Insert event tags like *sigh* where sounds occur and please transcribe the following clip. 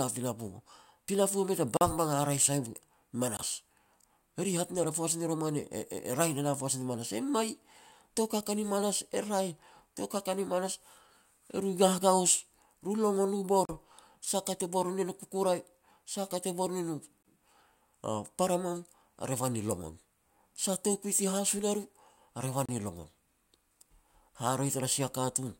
han a pinapo. Pinapo mei ta bangbang sai u, manas. Eri e hat ner poaj ni roman e-e-e raeh ne na poaj ni manas, e mei. Tou kaka ni manas e raeh, tou kaka ni manas eri gagaos, ru longon u bor sah a ka ti bor nin u kukurai, sa a ka te bor nin a *hesitation* paramaun. A revan i longon. Sah toukui ti haso ne ru, a revan i longon. Haharoi tara sia katun,